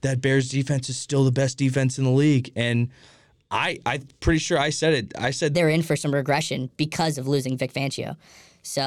that Bears defense is still the best defense in the league, and I I'm pretty sure I said it. I said they were in for some regression because of losing Vic Fangio. So